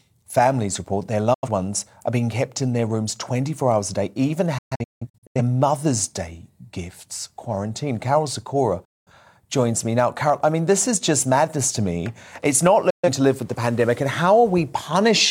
Families report their loved ones are being kept in their rooms 24 hours a day, even having their Mother's Day gifts quarantined. Karol Sikora joins me now. Karol, I mean, this is just madness to me. It's not learning to live with the pandemic. And how are we punishing